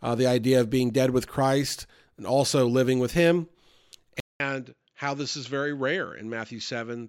uh, the idea of being dead with Christ and also living with Him. And how this is very rare in Matthew 7